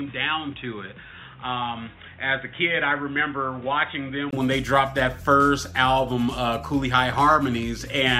down to it. Um, as a kid, I remember watching them when they dropped that first album, uh, Cooley High Harmonies, and